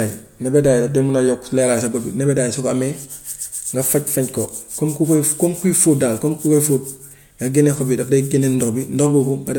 nebedaay day mun a yokk leeraay sa bët bi, nebedaay su ko amee nga fej fej ko comme ku koy comme kuy fóot daal comme ku koy fóot nga génnee xob bi daf dee génne ndox bi, ndox boobu nga